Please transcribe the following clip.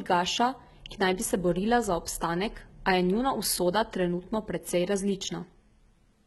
Prvoligaša, ki naj bi se borila za obstanek, a je njuna usoda trenutno precej različna.